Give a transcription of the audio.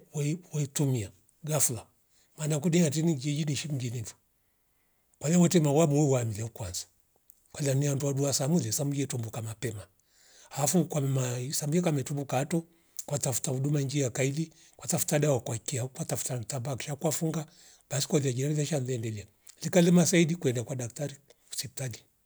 we- we- weitumia gafla vana kudia hatinii jii dishindile levo kwaiyo wote ngawa muuru wanve kwase kwalia nya dwaduasa samule samlie tumbuka mapema alafu kwammai sambi kameta kato kwatafuta njia ya kaili kwatafuta kwaikia wu kwatafuta ntamba ksha kwafunga basi kwende liemvesha mvendilie likalema saidi kwela kwa daktari hosiptali